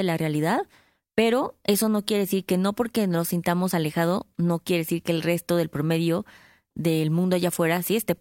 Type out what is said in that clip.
la realidad, pero eso no quiere decir que no porque nos sintamos alejados, no quiere decir que el resto del promedio del mundo allá afuera sí esté